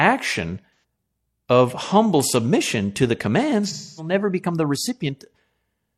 action, of humble submission to the commands, never become the recipient